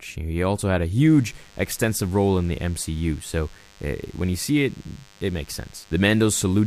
He also had a huge, extensive role in the MCU, so uh, when you see it, it makes sense. The Mandos salute